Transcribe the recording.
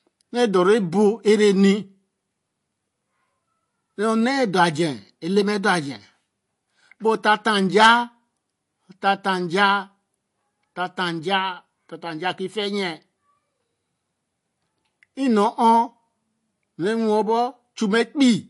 Re dor ru e bo ere ni re onne du aj̄a eleme dor aj̄a bu tata nj̄a. tata nj̄a tata nj̄a tata nj̄a ki fe yen e na ho re wen bo chu ma epeii